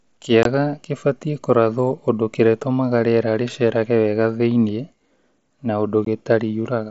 Kĩaga kibatiĩ kũrathwo ũndũ kĩrĩtũmaga rĩera rĩcerage wega thĩinĩ na ũndũ gĩtariuraga.